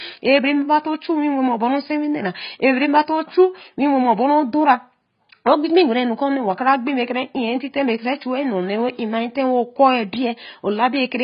bre baba to chu we wemo oborũ-ɛh nsewine-ɛh a'ɛh be boba to chu we wemo oboru-ɛh ro gbigbii ogoru-nu-u wa kra gbi bre ke intite be kra chu-nneh we inma oti te wo okɔ̃ebii okbi